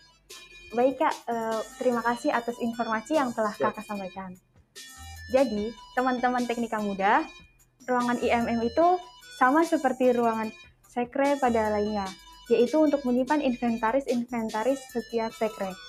Baik Kak, uh, terima kasih atas informasi yang telah Siap. Kakak sampaikan. Jadi, teman-teman teknika muda, ruangan IMM itu sama seperti ruangan sekre pada lainnya, yaitu untuk menyimpan inventaris-inventaris setiap sekre.